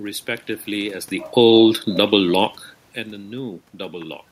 respectively as the Old Double Lock and the New Double Lock.